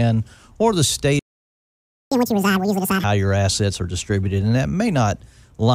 or the state in which you reside will usually decide how your assets are distributed, and that may not